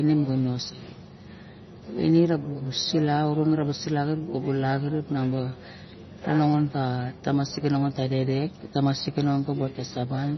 ine rabu sula rabu sula kabu la re nongon ka tamasik ke nongon ma tamasik ke dedek ka tamasik ke vete saban